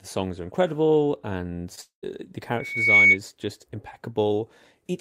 the songs are incredible and uh, the character design is just impeccable. It's